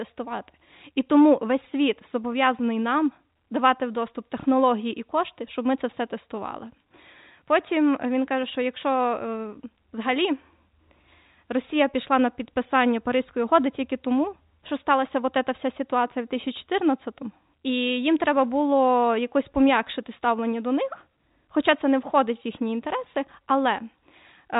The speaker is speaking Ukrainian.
тестувати. І тому весь світ зобов'язаний нам давати в доступ технології і кошти, щоб ми це все тестували. Потім він каже, що якщо е, взагалі Росія пішла на підписання Паризької угоди тільки тому, що сталася вот ця вся ситуація в 2014-му, і їм треба було якось пом'якшити ставлення до них, хоча це не входить в їхні інтереси, але